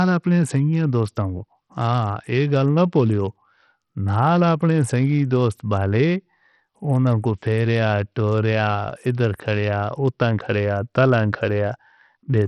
نہ گھٹے رے اٹریا ادھر کھڑے ہو، تنگ کرے یا طلاق کھڑیا